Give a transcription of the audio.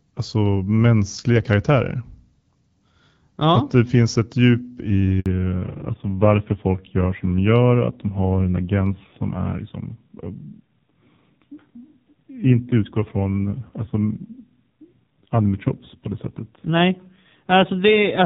alltså, mänskliga karaktärer. Ja. Att det finns ett djup i alltså, varför folk gör som de gör, att de har en agens som är liksom, inte utgår från alltså, anime tropes på det sättet. Nej. Alltså det,